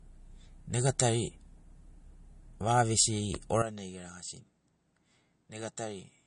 nega tari vaga vesiri oranai ge ragasin nega tari